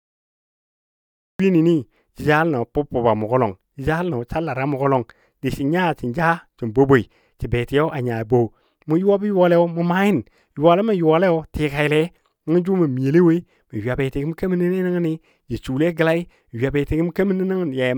dweyeni ni jəlalən pup pup a mugɔ lɔn jəjaləno sai lada disen nya sən ja sən boboi se beti a nya a bo, mʊ yuwabɔ yuwali mu ma nyin yuwalo mə yuwalei tikaile nəngɔ jʊ mə miyole woi mə ywa bətigəm kemənɔle ni jə sule gəlai n ywa beti gəm kemənɔ nəngən yo ja